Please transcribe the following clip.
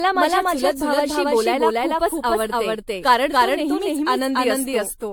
मला माझ्या चुलत भावाशी बोलायला खूपच आवडते, कारण तो नेहमीच आनंदी असतो.